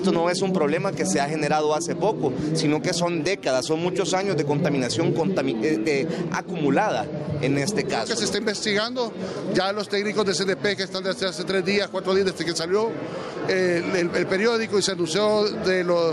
no es un problema que se ha generado hace poco, sino que son décadas, son muchos años de contaminación eh, acumulada en este caso. se está investigando, ya los técnicos de CDP que están desde hace tres días, cuatro días desde que salió eh, el, periódico y se anunció el